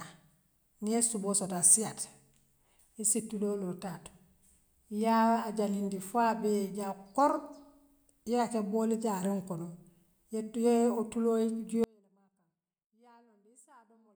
niŋ yee suboo soto a siyaata issi tuloo duntaa ato yaa janindi foo abee ye jaa kor yaa kee boolu jaariŋ kono ye yee wo tuloo jioo domole